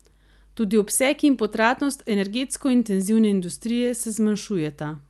Tudi obseg in potratnost energetsko intenzivne industrije se zmanjšujeta.